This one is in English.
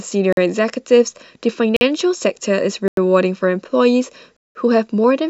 senior executives the financial sector is rewarding for employees who have more than